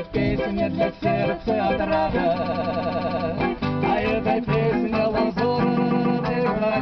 станет для сердца отрада, А эта песня лазурной